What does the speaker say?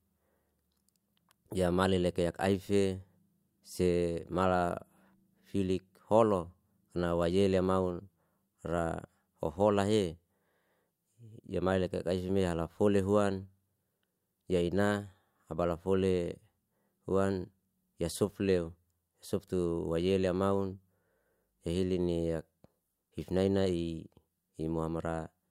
yamale lek ya ayfe se mala filik holo nawaye lemaun ra oholahe yamai le kakai si mala hala fole huan yaina abala fole huan ya sofleo yasoftu wayei la maun ya hilin niak hifnai nai i i mo amara